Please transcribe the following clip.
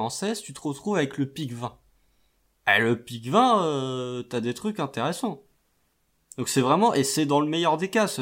S, tu te retrouves avec le pic 20. Et eh, le pic 20, euh, t'as des trucs intéressants. Donc c'est vraiment, et c'est dans le meilleur des cas, c'est